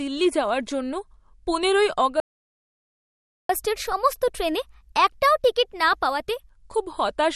দিল্লি যাওয়ার জন্য পনেরোই অগাস্টের সমস্ত ট্রেনে একটাও টিকিট না পাওয়াতে খুব হতাশ